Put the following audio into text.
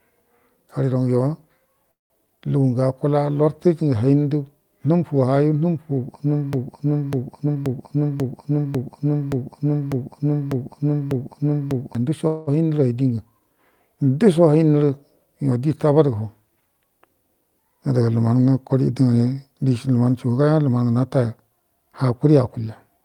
hərə yurongə yo lugungə akula lartə handə numfu hafu ndaso hainnurə ai dingə ndə so hainnurə yo ditaba gəfou adaga luman gə nata kuriya akul ya